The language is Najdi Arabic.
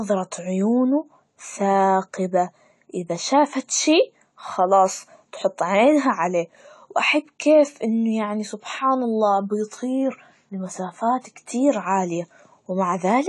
عيونه ثاقبة, إذا شافت شيء خلاص, تحط عينها عليه, وأحب كيف إنه يعني سبحان الله, بيطير لمسافات كتير عالية, ومع ذلك